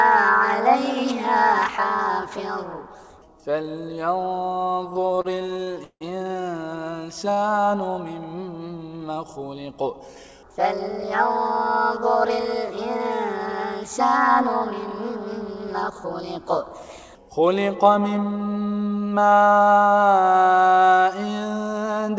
عليها حافظ فلينظر الإنسان مما خلق فلينظر الإنسان مما خلق خلق من ماء